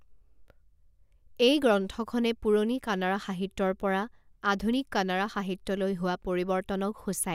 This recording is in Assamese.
এই গ্ৰন্থখনে পুৰণি কানাড়া সাহিত্যৰ পৰা আধুনিক কানাড়া সাহিত্যলৈ হোৱা পৰিৱৰ্তনক সূচায়।